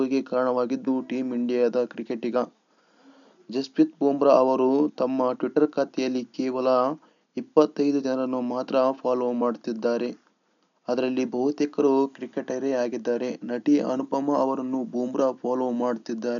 ಊಹೆಗೆ ಕಾರಣವಾಗಿದ್ದು ಟೀಂ ಇಂಡಿಯಾದ ಕ್ರಿಕೆಟಿಗ ಜಸ್ಪ್ರೀತ್ ಬೂಮ್ರಾ ಅವರು ತಮ್ಮ ಟ್ವಿಟರ್ ಖಾತೆಯಲ್ಲಿ ಕೇವಲ ಇಪ್ಪತ್ತೈದು ಜನರನ್ನು ಮಾತ್ರ ಫಾಲೋ ಮಾಡುತ್ತಿದ್ದಾರೆ ಅದರಲ್ಲಿ ಬಹುತೇಕರು ಕ್ರಿಕೆಟರೇ ಆಗಿದ್ದಾರೆ. ನಟಿ ಅನುಪಮಾ ಅವರನ್ನು ಬೂಮ್ರಾ ಫಾಲೋ ಮಾಡುತ್ತಿದ್ದಾರೆ